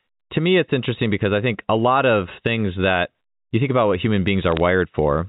to me, it's interesting because I think a lot of things that you think about what human beings are wired for